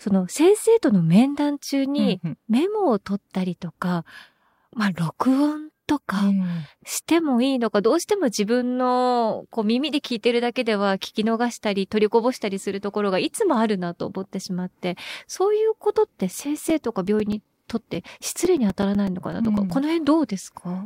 その先生との面談中にメモを取ったりとか、まあ録音とかしてもいいのか、どうしても自分のこう耳で聞いてるだけでは聞き逃したり取りこぼしたりするところがいつもあるなと思ってしまって、そういうことって先生とか病院にとって失礼に当たらないのかなとか、うん、この辺どうですか